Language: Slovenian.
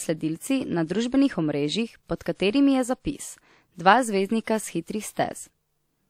sledilci na družbenih omrežjih, pod katerimi je zapis: "Dva zvezdnika s hitrih stez.